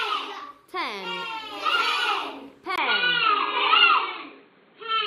Ten. Pen.